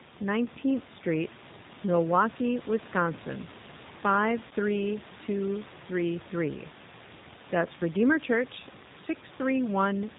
19th Street, Milwaukee, Wisconsin 53233. That's Redeemer Church, 631